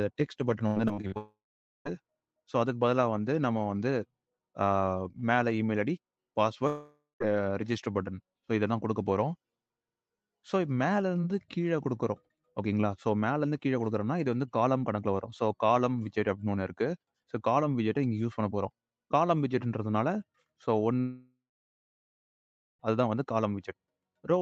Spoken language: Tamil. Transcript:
டெக்ஸ்ட் பட்டன் வந்து நமக்கு இப்போதைக்கு ஸோ அதுக்கு பதிலாக வந்து நம்ம வந்து மேலே email ID password register button so இதெல்லாம் கொடுக்க போகிறோம் ஸோ மேலேருந்து கீழே கொடுக்குறோம் ஓகேங்களா ஸோ மேலேருந்து கீழே கொடுக்குறோம்னா இது வந்து காலம் கணக்கில் வரும் ஸோ காலம் விஜெட் அப்படின்னு ஒன்று இருக்குது ஸோ காலம் விஜெட்டை இங்கே யூஸ் பண்ண போகிறோம் காலம் விஜெட்ன்றதுனால ஸோ ஒன்று அதுதான் வந்து காலம் விஜெட் ரோ